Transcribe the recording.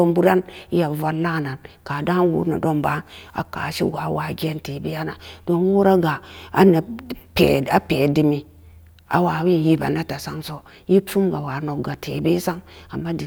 don bu ran nan e ma valla nan ka da woo nee don ba bun na ka see goo a sa'a gen so a waa gee tee be'an ga a pee dee mi a waa wee'an yee benee te sang soo yeepsum ga waa non ga tebe sang amma deem